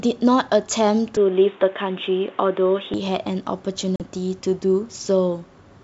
did not attempt to leave the country although he had an opportunity to do so